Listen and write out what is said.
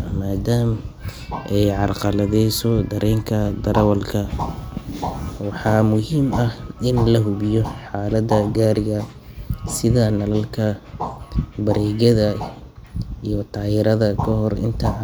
madama ay carqalatheysoh dareenga darawalka waxa muhim aah in lahubiyoh xalda garika setha nalalka baregyada tayarda kahor Ina